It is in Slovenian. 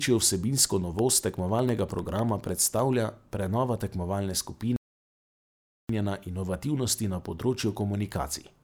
vsebinsko novost tekmovalnega programa predstavlja prenova tekmovalne skupine, namenjena inovativnosti na področju komunikacij.